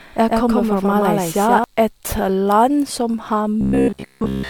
Jeg kommer fra Malaysia, et land som har multikultur.